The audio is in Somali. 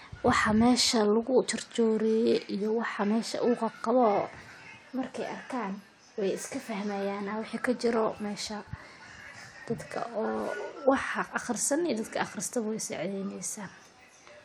waxa meesha uu qawo wey iskafahmayan waxa kajiro meesha dadka an aqrisanin iyo kuwa aqristada wey sacidneysa.